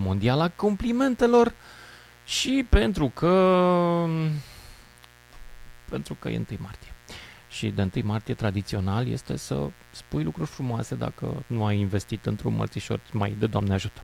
mondială a complimentelor și pentru că... Pentru că e 1 martie. Și de 1 martie tradițional este să spui lucruri frumoase dacă nu ai investit într-un mărțișor mai de Doamne ajută.